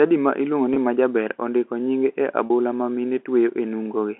Chadi ma iluongo ni majaber ondiko nyinge e abola ma mine tweyo e nungogi.